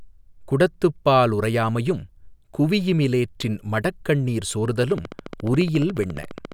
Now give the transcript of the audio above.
குடத்துப்பா லுறையாமையும் குவியிமி லேற்றின் மடக்கண்ணீீர் சோர்தலும் உறியில் வெண்ணெ